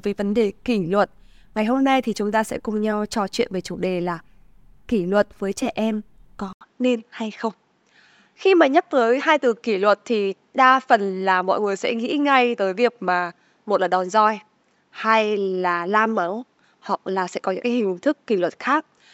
về vấn đề kỷ luật. Ngày hôm nay thì chúng ta sẽ cùng nhau trò chuyện về chủ đề là kỷ luật với trẻ em có nên hay không. Khi mà nhắc tới hai từ kỷ luật thì đa phần là mọi người sẽ nghĩ ngay tới việc mà một là đòn roi, hay là la mắng họ là sẽ có những cái hình thức kỷ luật khác